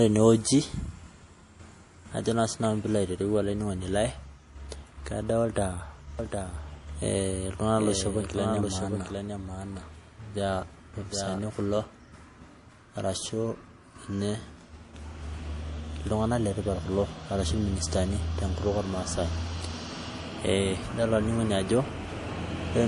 tenewueji, ajo na sinanu pilo aitereu olainining'oni lai, kadolta iltung'anak loishopo nkilani emaana, ilopisaani kulo, arashu ninye iltung'anak letipat kulo arashu irministani tenkutuk ormaasai. Idol olainining'oni ajo ,ore